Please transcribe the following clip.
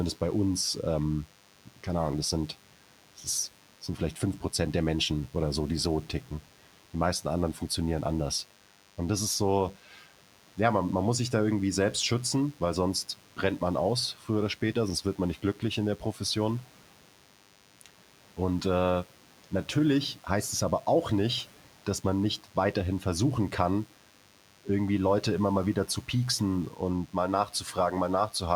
zumindest bei uns, ähm, keine Ahnung, das sind, das, ist, das sind vielleicht fünf Prozent der Menschen oder so, die so ticken. Die meisten anderen funktionieren anders. Und das ist so, ja, man, man muss sich da irgendwie selbst schützen, weil sonst brennt man aus, früher oder später, sonst wird man nicht glücklich in der Profession. Und äh, natürlich heißt es aber auch nicht, dass man nicht weiterhin versuchen kann, irgendwie Leute immer mal wieder zu pieksen und mal nachzufragen, mal nachzuhaken,